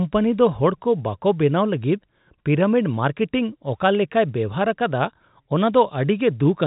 company ᱫᱚ ᱦᱚᱲᱠᱚ ᱵᱚᱠᱟ ᱵᱮᱱᱟᱣ ᱞᱟᱹᱜᱤᱫ ᱯᱤᱨᱟᱢᱤᱰ ᱢᱟᱨᱠᱮᱴᱤᱝ ᱚᱠᱟ ᱞᱮᱠᱟᱭ ᱵᱮᱣᱦᱟᱨ ᱟᱠᱟᱫᱟ ᱚᱱᱟ ᱫᱚ ᱟᱹᱰᱤ ᱜᱮ ᱫᱷᱩᱠᱷ